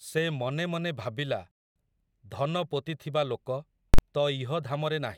ସେ ମନେ ମନେ ଭାବିଲା, ଧନ ପୋତିଥିବା ଲୋକ, ତ ଇହଧାମରେ ନାହିଁ